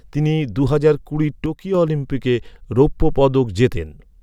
তিনি দুহাজার কুড়ি টোকিও অলিম্পিকে রৌপ্য পদক জেতেন।